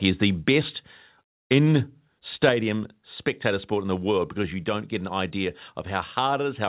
is the best in stadium spectator sport in the world because you don't get an idea of how hard it is, how